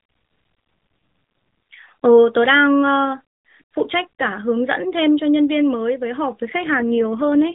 Ờ, tớ đang ờ, phụ trách cả hướng dẫn thêm cho nhân viên mới với họp với khách hàng nhiều hơn ấy,